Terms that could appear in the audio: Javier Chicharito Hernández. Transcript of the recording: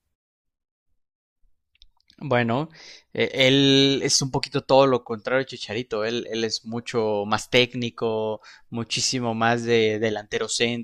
Bueno, eh, él es un poquito todo lo contrario a Chicharito. Él, él es mucho más técnico, muchísimo más de delantero centro,